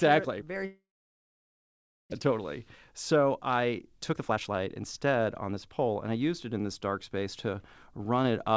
exactly. very totally. So I took the flashlight instead on this pole and I used it in this dark space to run it